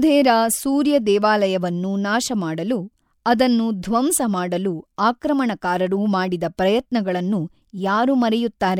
ಮೊಧೇರಾ ಸೂರ್ಯ ದೇವಾಲಯವನ್ನು ನಾಶಮಾಡಲು, ಅದನ್ನು ಧ್ವಂಸ ಮಾಡಲು ಆಕ್ರಮಣಕಾರರು ಮಾಡಿದ ಪ್ರಯತ್ನಗಳನ್ನು ಯಾರು ಮರೆಯುತ್ತಾರೆ?